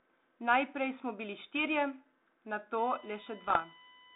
Najprej smo bili štirje, nato le še dva.